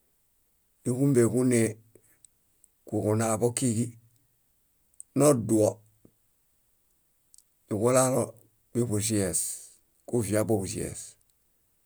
Níġumbeġune kuġunaḃo kíġi noduo, niġulalo biḃuĵies, kuvia buḃuĵies.